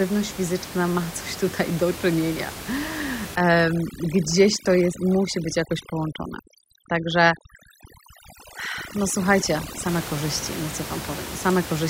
aktywność fizyczna ma coś tutaj do czynienia. Gdzieś to jest, musi być jakoś połączone. Także no słuchajcie, same korzyści, no co Wam powiem, same korzyści,